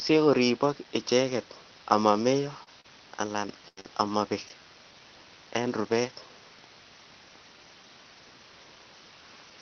sikoribak icheket amameyo anan amabek en rubet